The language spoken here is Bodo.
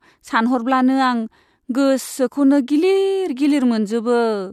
सानह'रब्लानो आं गोसोखौनो गिलिर गिलिर मोनजोबो।